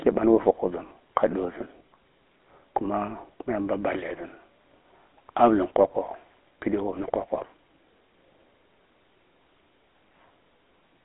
mike pann we fokuzun ka ɗozun kuma nay amba ballezun appzun khuggko phidi wonini khuggko